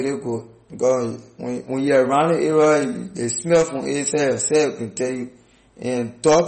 billy goat because when you when you around ley area you ley smell from it seh yourself a can tell you and duck